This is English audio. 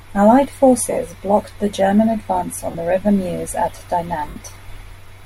Allied forces blocked the German advance on the river Meuse at Dinant.